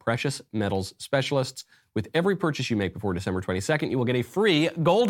precious metals specialists. With every purchase you make before December 22nd, you will get a free Goldback.